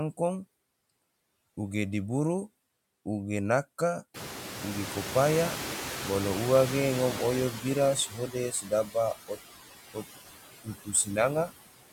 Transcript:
kangkong, uge diburu, uge naka, uge kopaya bolo ua ge ngom oyo bira so hode sdaba utu sinanga